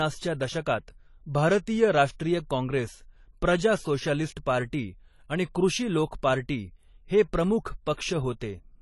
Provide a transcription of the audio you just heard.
पन्नासच्या दशकात भारतीय राष्ट्रीय काँग्रेस, प्रजा सोशालिस्ट पार्टी आणि कृषी लोक पार्टी हे प्रमुख पक्ष होते.